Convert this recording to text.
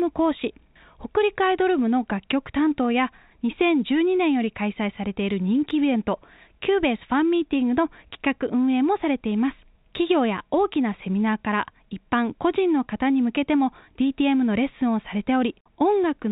講師北陸アイドル部の楽曲担当や2012年より開催されている人気イベントキューベースファンミーティングの企画運営もされています企業や大きなセミナーから一般個人の方に向けても DTM のレッスンをされており音楽